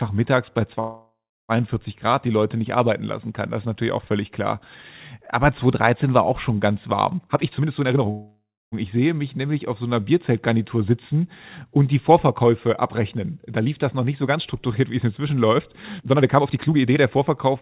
mittags bei 42 Grad die Leute nicht arbeiten lassen kann. Das ist natürlich auch völlig klar. Aber 2013 war auch schon ganz warm. Habe ich zumindest so in Erinnerung. Ich sehe mich nämlich auf so einer Bierzeltgarnitur sitzen und die Vorverkäufe abrechnen. Da lief das noch nicht so ganz strukturiert, wie es inzwischen läuft, sondern wir kamen auf die kluge Idee, der Vorverkauf